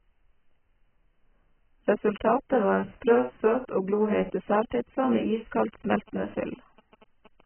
Resultatet var en sprø, søt og gloheit dessertpizza med iskaldt, smeltende fyll.